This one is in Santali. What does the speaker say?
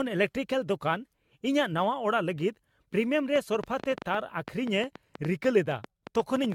ᱤᱞᱮᱠᱴᱨᱤᱠᱮᱞ ᱫᱳᱠᱟᱱ ᱤᱧᱟᱹᱜ ᱱᱟᱶᱟ ᱚᱲᱟᱜ ᱞᱟᱹᱜᱤᱫᱯᱨᱤᱢᱤᱭᱟᱢᱨᱮ ᱥᱚᱨᱯᱷᱟᱛᱮ ᱛᱟᱨ ᱟᱹᱠᱷᱨᱤᱧᱮ ᱨᱤᱠᱟᱹ ᱞᱮᱫᱟ ᱛᱚᱠᱷᱚᱱᱤᱧ